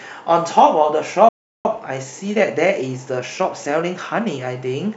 on top of the shop I see that there is the shop selling honey I think